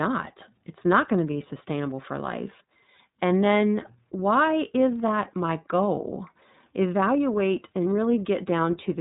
not. It's not going to be sustainable for life. And then, why is that my goal? Evaluate and really get down to the